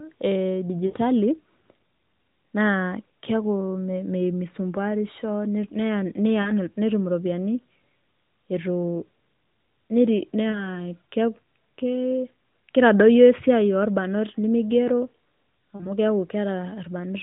digitali naa kueku meisumbuarisho ni earn netum ilopiyiani itu nea Kee Kee keitadoyio esiae olbarnot nimigero amu keeku keeta ilbarnot